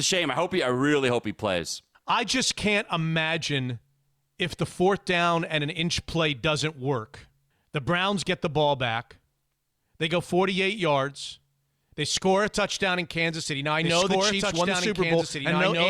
a shame. I hope he. I really hope he plays. I just can't imagine if the fourth down and an inch play doesn't work. The Browns get the ball back. They go 48 yards. They score a touchdown in Kansas City. Now I know the Chiefs won the Super Bowl, and I know